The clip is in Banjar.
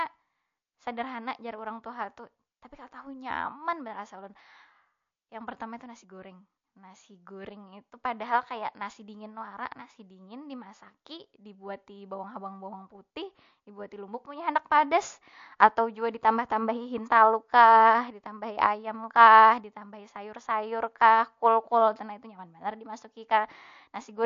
sederhana jar urang tuha tu. Tapi kada tahu, nyaman banar asa ulun. Yang pertama itu nasi goreng. nasi goreng itu padahal kaya nasi dingin wara, nasi dingin dimasaki dibuati bawang habang, bawang putih, dibuati lumbuk munnya handak padas. Atau jua ditambah- tambahi hintalu kah, ditambahi ayam kah, ditambahi sayur- sayur kah, kol- kol tah itu nyaman banar dimasuki ka nasi goreng.